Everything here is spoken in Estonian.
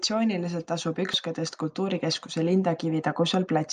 Traditsiooniliselt asub üks kuuskedest kultuurikeskuse Lindakivi tagusel